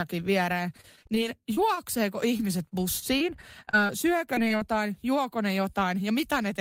viereen, niin juokseeko ihmiset bussiin, syökö ne jotain, juoko ne jotain ja mitä ne